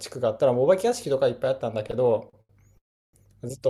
地区があったら、もうお化け屋敷とかいっぱいあったんだけど、ずっと